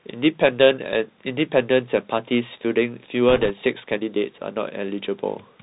independent and independents has parties fielding fewer than six candidates are not eligible